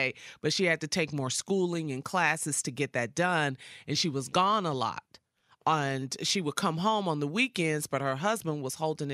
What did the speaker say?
But she had to take more schooling and classes to get that done. And she was gone a lot. And she would come home on the weekends, but her husband was holding